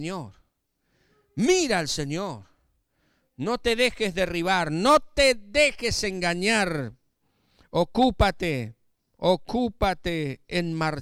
Señor. Mira al Señor. No te dejes derribar, no te dejes engañar. Ocúpate, ocúpate en